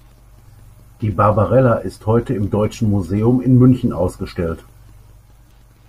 Die Barbarella ist heute im Deutschen Museum in München ausgestellt.